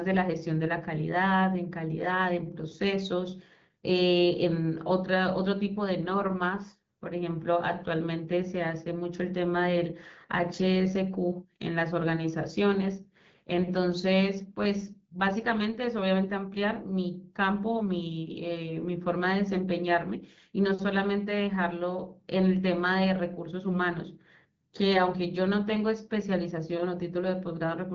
de la gestión de la calidad, en calidad, en procesos, eh, en otra, otro tipo de normas. Por ejemplo, actualmente se hace mucho el tema del HSQ en las organizaciones. Entonces, pues básicamente es obviamente ampliar mi campo, mi, eh, mi forma de desempeñarme y no solamente dejarlo en el tema de recursos humanos que aunque yo no tengo especialización o título de posgrado en